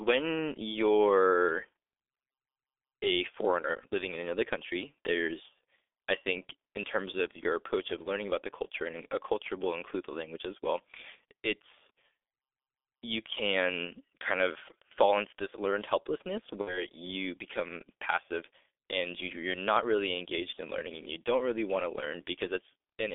when you're a foreigner living in another country, there's, I think, in terms of your approach of learning about the culture, and a culture will include the language as well, it's you can kind of fall into this learned helplessness where you become passive and you, you're not really engaged in learning and you don't really want to learn because it's in,